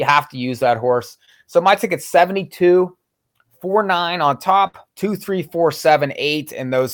have to use that horse. So my ticket's 72, 4 9 on top, 2 3 4 7 8 in those